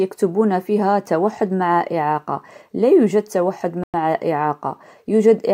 يكتبون فيها توحد مع إعاقة لا يوجد توحد مع إعاقة يوجد